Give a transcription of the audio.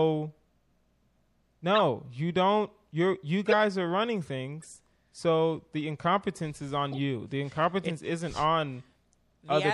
oh. no, you don't. You're you guys are running things so the incompetence is on you. The incompetence it, isn't on the other